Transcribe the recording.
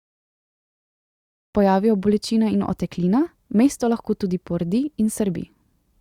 Na mestu pika se pojavijo bolečina in oteklina, mesto lahko tudi pordi in srbi.